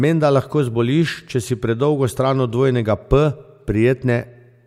Menda lahko zboliš, če si predolgo stran od dvojnega P, prijetne